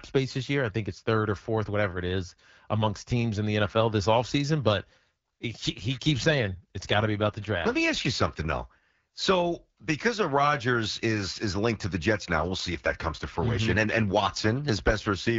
space this year i think it's third or fourth whatever it is amongst teams in the nfl this offseason but he, he keeps saying it's got to be about the draft let me ask you something though so because of Rodgers is is linked to the Jets now. We'll see if that comes to fruition. Mm-hmm. And and Watson, his best receiver,